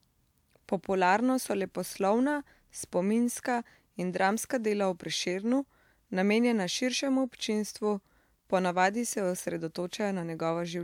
Popularno so leposlovna, spominska in dramska dela o Prešernu, namenjena širšemu občinstvu, ponavadi se osredotočajo na njegovo